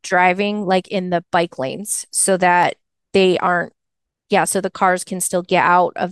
driving like in the bike lanes so that they aren't, yeah, so the cars can still get out of